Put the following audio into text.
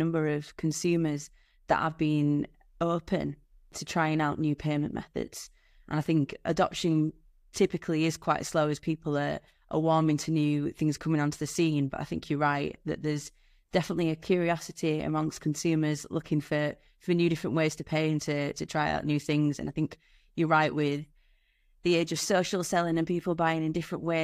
number of consumers that have been open to trying out new payment methods. And I think adoption typically is quite slow as people are, are warming to new things coming onto the scene. But I think you're right that there's definitely a curiosity amongst consumers looking for for new different ways to pay and to to try out new things. And I think you're right with the age of social selling and people buying in different ways